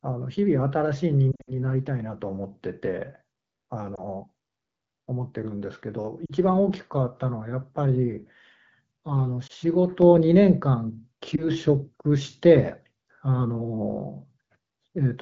あの、日々新しい人間になりたいなと思ってて、あの、思ってるんですけど、一番大きく変わったのはやっぱり、あの、仕事を2年間休職して、あの、えーと、